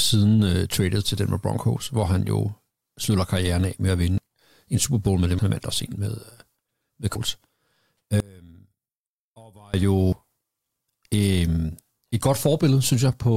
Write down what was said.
siden øh, traded til Denver Broncos, hvor han jo slutter karrieren af med at vinde en Super Bowl med dem Han vandt også en med, øh, med Colts øhm, og var jo øhm, et godt forbillede, synes jeg,